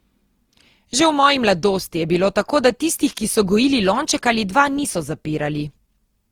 Že v moji mladosti je bilo tako, da tistih, ki so gojili lonček ali dva, niso zapirali.